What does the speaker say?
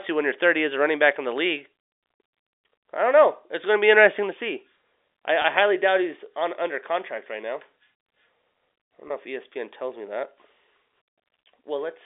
you when you're 30 as a running back in the league. I don't know. It's going to be interesting to see. I, I highly doubt he's on under contract right now. I don't know if ESPN tells me that. Well, let's